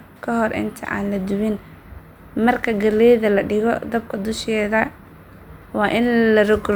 ka hor inta aan la dubin. Marka galleyda la dhigo dabka dusheeda waa in la